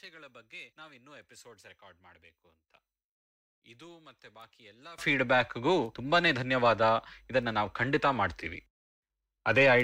ಭಾಷೆಗಳ ಬಗ್ಗೆ ನಾವು ಇನ್ನೂ ಎಪಿಸೋಡ್ಸ್ ರೆಕಾರ್ಡ್ ಮಾಡಬೇಕು ಅಂತ ಇದು ಮತ್ತೆ ಬಾಕಿ ಎಲ್ಲ ಫೀಡ್ಬ್ಯಾಕ್ಗೂ ತುಂಬಾನೇ ಧನ್ಯವಾದ ಇದನ್ನ ನಾವು ಖಂಡಿತ ಮಾಡ್ತೀವಿ ಅದೇ